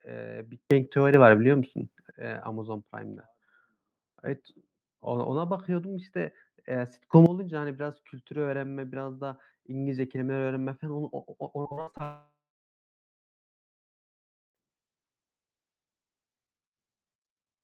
E, Big Bang Theory var biliyor musun? E, Amazon Prime'da. Evet, ona ona bakıyordum işte e, sitcom olunca hani biraz kültürü öğrenme, biraz da İngilizce kelimeler öğrenme falan onu, o- o- ona sardım,